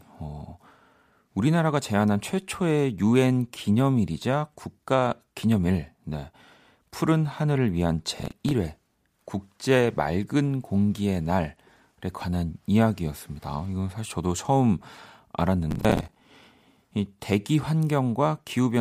어, 우리나라가 제안한 최초의 유엔 기념일이자 국가 기념일 네. 푸른 하늘을 위한 제1회 국제 맑은 공기의 날에 관한 이야기였습니다. 이건 사실 저도 처음 알았는데 이 대기 환경과 기후